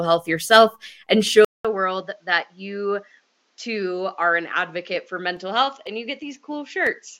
health yourself and show the world that you too are an advocate for mental health and you get these cool shirts.